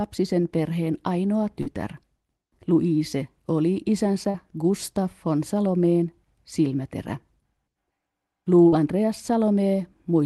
lapsisen perheen ainoa tytär – Louise oli isänsä Gustav von Salomeen silmäterä. Lou Andreas Salome